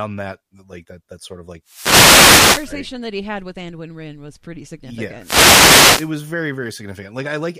done that? Like that that's sort of like that gist, conversation right? that he had with Anduin Wrynn was pretty significant it was it was very very significant. Like I like